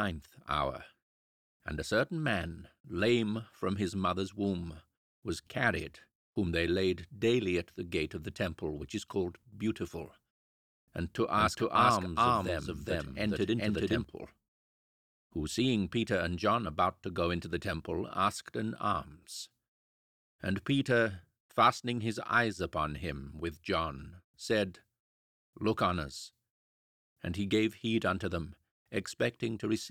ninth hour. And a certain man, lame from his mother's womb, was carried, whom they laid daily at the gate of the temple, which is called Beautiful, and to ask alms of them that entered into the temple. Who, seeing Peter and John about to go into the temple, asked an alms. And Peter, fastening his eyes upon him with John, said, Look on us. And he gave heed unto them, expecting to receive